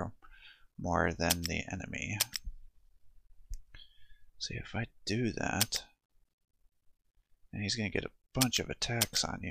more than the enemy. See, if I do that, and he's going to get a bunch of attacks on